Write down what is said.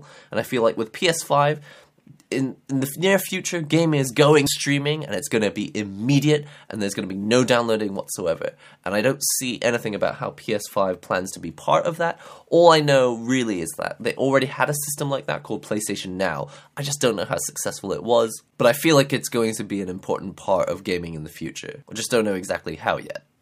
and i feel like with ps5 in, in the near future, gaming is going streaming and it's going to be immediate and there's going to be no downloading whatsoever. And I don't see anything about how PS5 plans to be part of that. All I know really is that they already had a system like that called PlayStation Now. I just don't know how successful it was, but I feel like it's going to be an important part of gaming in the future. I just don't know exactly how yet.